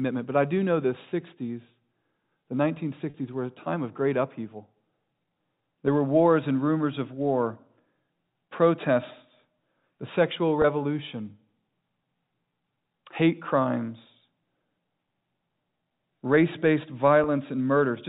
commitment, but I do know the 60s the 1960s were a time of great upheaval. There were wars and rumors of war, protests, the sexual revolution, hate crimes, race based violence and murders,